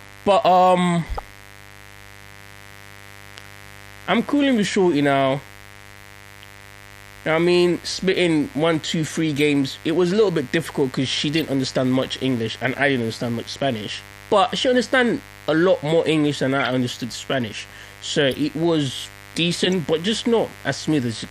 But um, I'm cooling with Shorty now. I mean, spitting one, two, three games, it was a little bit difficult because she didn't understand much English and I didn't understand much Spanish but she understand a lot more English than I understood Spanish. So it was decent, but just not as smooth as